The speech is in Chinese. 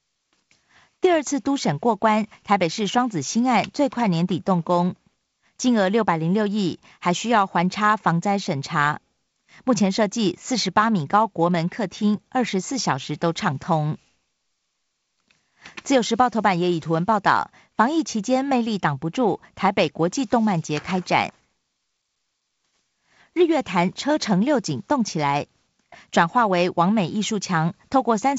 第二次都审过关，台北市双子星案最快年底动工。金额六百零六亿，还需要环差防灾审查。目前设计四十八米高国门客厅，二十四小时都畅通。自由时报头版也以图文报道：防疫期间魅力挡不住，台北国际动漫节开展。日月潭车城六景动起来，转化为完美艺术墙，透过三